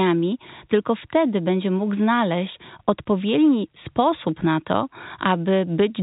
tylko wtedy będzie mógł znaleźć odpowiedni sposób na to, aby być